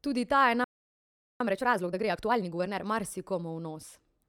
Tudi ta je namreč razlog, da gre aktualni guverner marsikomu v nos.